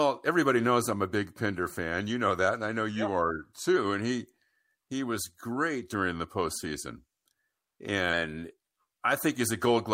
well, everybody knows I'm a big Pinder fan. You know that, and I know you yep. are too. And he he was great during the postseason. And I think he's a gold